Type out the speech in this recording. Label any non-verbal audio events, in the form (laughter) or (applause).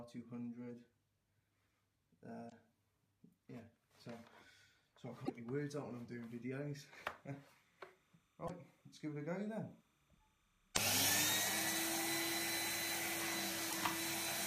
HVR200 uh, yeah, so so I can't get my words out when I'm doing videos. Alright, (laughs) let's give it a go then.